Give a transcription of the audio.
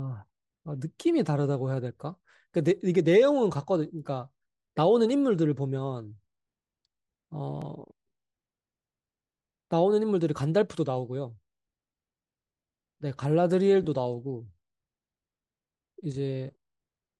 아, 느낌이 다르다고 해야 될까? 그러니까 내- 이게 내용은 같거든. 그러니까 나오는 인물들을 보면, 어, 나오는 인물들이 간달프도 나오고요. 네, 갈라드리엘도 나오고, 이제,